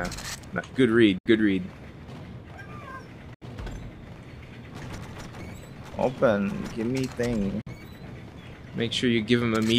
good read, good read. Open, give me thing. Make sure you give him a meaty